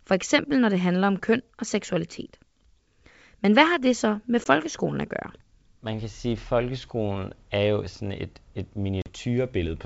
for eksempel når det handler om køn og seksualitet. Men hvad har det så med folkeskolen at gøre? Man kan sige, at folkeskolen er jo sådan et, et miniatyrbillede på